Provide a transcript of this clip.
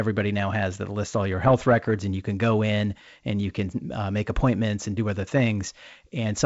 everybody now has that list all your health records, and you can go in and you can uh, make appointments and do other things. And